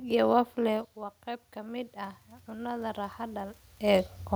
iyo waffle waa qayb ka mid ah cuntada raaxada ee